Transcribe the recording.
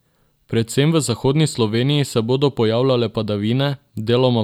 Predvsem v zahodni Sloveniji se bodo pojavljale padavine, deloma